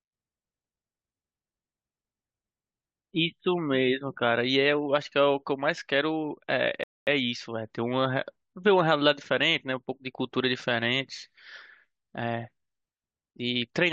Isso mesmo, cara. E é, eu acho que é o que eu mais quero é, é isso, é ter uma re- ver uma realidade diferente, né? Um pouco de cultura diferente, é, e treinar